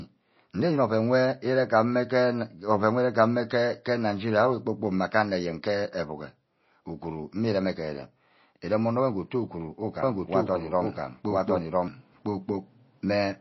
nne won aven wu íre nigeria ewe kpor-kpork mma ke eyen ke euuro. uguru mme reme ke ere-rem îrem onor wor utu uguru ugam wa adorn îrome kpor-kpork mme